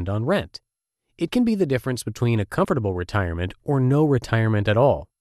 on rent. It can be the difference between a comfortable retirement or no retirement at all.